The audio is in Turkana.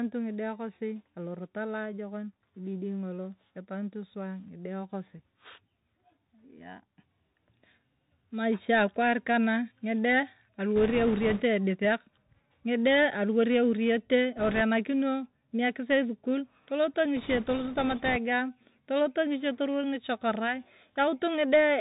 ng'idae kosi alorot aloajokon ebidii ng'oloo etanoto sowaa ng'idaee kosii iiyaa, emaisha akwaar kanae ng'idae aluwor ewuriyeete edisiak ndi'iade aluwor ewuyete ewurenakinio kimekisii esukuluu toloto ngichee tomataa egaamuu toloto ng'iche toruwor ng'chokorae wautuu ng'idae